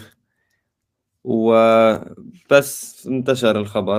وبس انتشر الخبر